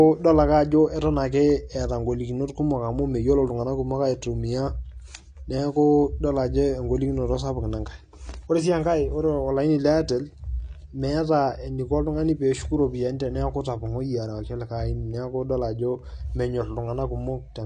idol ake ajo eton eeta ng'olikinoto kumok amu meyolo itung'anak kumok aitumia neeku idol ajo eng'olikinoto naa sapuk ina nkae. Ore sii enkae ore olaini le Airtel, meeta eniko oltung'ani pee eshuku iropiani teneeku itapong'oyie arewaki olikai aini, neeku idol ajo menyor iltung'anak kumok